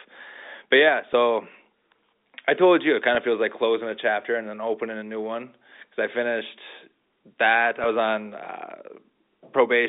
But yeah, so I told you it kind of feels like closing a chapter and then opening a new one because I finished that. I was on. Uh, probation